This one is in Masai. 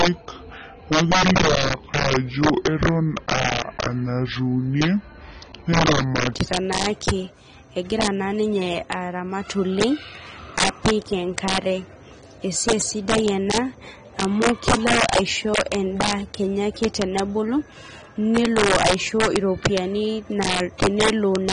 neeku kelio ake ajo aton aa enatuunie neramatita naake. Egira naa ninye aramat oleng' apik enkare. Esiai sidai ena amu kelo aisho endaa kenyake tenebulu nelo aisho iropiyiani tenelo